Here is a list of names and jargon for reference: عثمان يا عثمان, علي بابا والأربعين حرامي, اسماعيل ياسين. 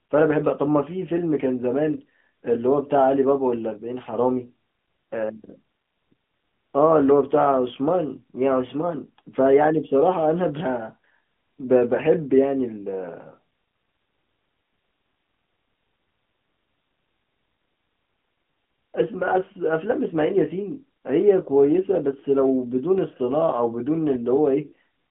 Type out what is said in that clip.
فأنا بحب طب ما في فيلم كان زمان اللي هو بتاع علي بابا والأربعين حرامي آه آه، اللي هو بتاع عثمان يا عثمان فيعني بصراحة أنا ب- ب- بحب يعني اسم أس... افلام اسماعيل ياسين هي كويسه بس لو بدون اصطناع او بدون اللي هو ايه